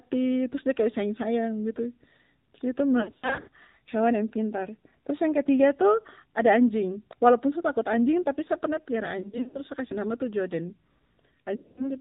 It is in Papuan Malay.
pelatih trus de sayang sayang begitu jadi itu menurut sa hewan yang pintar. trus yang ketiga tu ada anjing walaupun sa takut anjing tapi sa pernah piara anjing trus sa kasih nama tu joden anjing ini